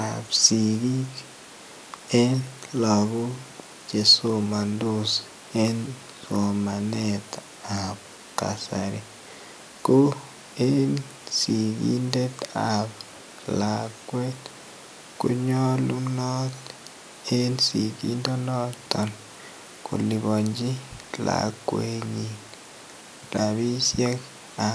sikik en lokok chesomondos en somanetab kasari ko en sikindetab lakwet konyolunot en sikindonoton kolibonchi lakwenyin rabishekab